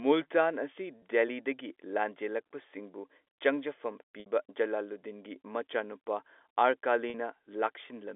ꯃꯨꯜꯇꯥꯟ ꯑꯁꯤ ꯗꯦꯜꯂꯤꯗꯒꯤ ꯂꯥꯟꯖꯦꯜꯂꯛꯄ ꯁꯤꯡꯕꯨ ꯆꯪꯖꯐꯝ ꯄꯤꯕ ꯖꯂꯥꯂꯨꯗꯗꯤꯟꯒꯤ ꯃꯆꯥꯅꯨꯄꯥ ꯑꯔꯀꯥꯂꯤꯅ ꯂꯥꯛꯁꯤꯟꯂꯝꯃꯤ꯫